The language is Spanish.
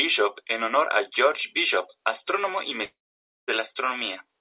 Bishop en honor a George Bishop astrónomo y de la astronomía.